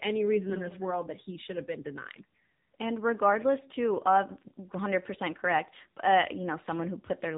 any reason in this world that he should have been denied. And regardless, too, of 100% correct, uh, you know, someone who put their